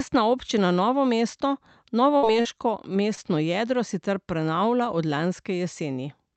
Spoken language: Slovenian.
Mestna občina Novo mesto novomeško mestno jedro sicer prenavlja od lanske jeseni.